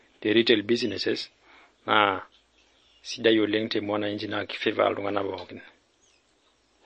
teretail businesses naa sidai oleng temwnanchi naa kifavour iltunganak pookin .